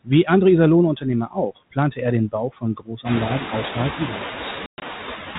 Wie andere Iserlohner Unternehmer auch plante er den Bau von Großanlagen außerhalb Iserlohns.